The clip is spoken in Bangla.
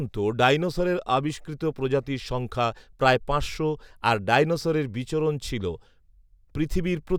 ডাইনোসরের আবিষ্কৃত প্রজাতির সংখ্যা প্রায় পাঁচশো আর ডাইনোসরের বিচরণ ছিল পৃথিবীর